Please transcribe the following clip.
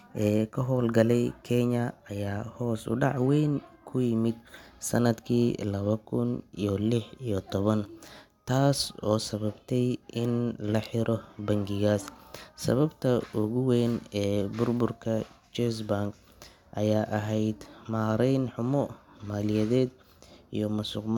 ee ka howlgalayay Kenya ayaa hoos u dhac weyn ku yimid sanadkii laba kun iyo lix iyo toban, taas oo sababtay in la xiro bangigaas. Sababta ugu weyn ee burburka Chase Bank ayaa ahayd maarayn xumo maaliyadeed iyo musuqmaasuq